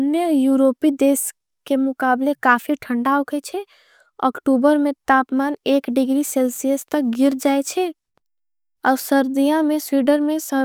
अन्य यूरोपी देश के मुकाबले। काफी ठंडा होकेच्छे अक्टूबर में तापमान डिग्री। सेलसियस तक गिर जाएच्छे अव सर्धिया में। स्वीडर में